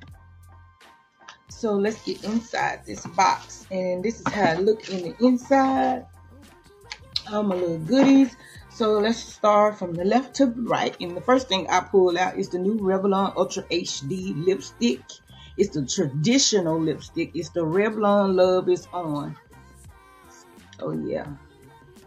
so let's get inside this box and this is how it look in the inside all my little goodies so let's start from the left to right and the first thing I pull out is the new Revlon Ultra HD lipstick it's the traditional lipstick it's the Revlon Love is on oh yeah